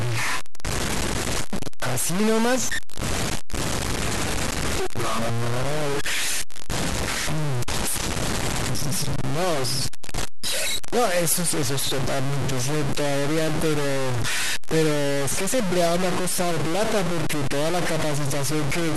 ¿Así nomás? No, no, es- no, eso es, eso es totalmente cierto, Adrián, pero, pero es que ese empleado me ha costado plata porque toda la capacitación que,